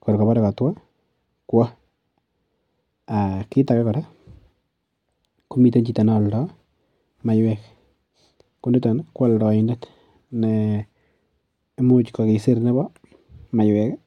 kor bore katwo kwo. Kit age kora komi chito ne aldo maiywek. Ko noton ko aldoindet ne imuch kokisir nebo maiywek